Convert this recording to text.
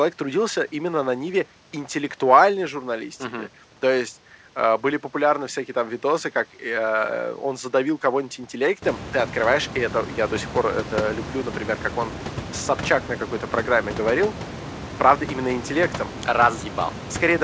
человек трудился именно на ниве интеллектуальной журналистики. Угу. То есть а, были популярны всякие там видосы, как э, он задавил кого-нибудь интеллектом, ты открываешь, и это, я до сих пор это люблю, например, как он Собчак на какой-то программе говорил, правда, именно интеллектом. Разъебал. Скорее